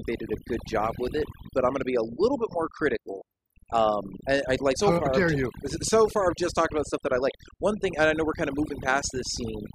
they did a good job with it, but I'm going to be a little bit more critical. Um, and I like so far. Dare I've, you. So far, I've just talked about stuff that I liked. One thing, and I know we're kind of moving past this scene,